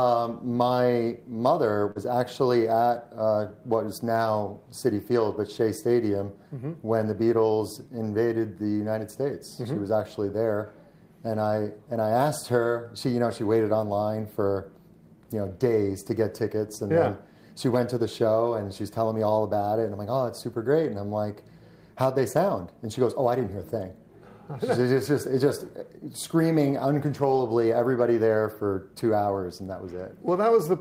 Um, my mother was actually at uh, what is now Citi Field, but Shea Stadium, mm -hmm. when the Beatles invaded the United States. Mm -hmm. She mm-hmm. was actually there, and I and I asked her. She, you know, she waited online for, you know, days to get tickets, and yeah. then she went to the show, and she's telling me all about it. And I'm like, oh, it's super great, and I'm like. How'd they sound? And she goes, Oh, I didn't hear a thing it's just, just just screaming uncontrollably everybody there for two hours and that was it well that was the